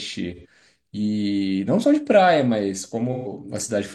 E não só de praia, mas como a cidade foi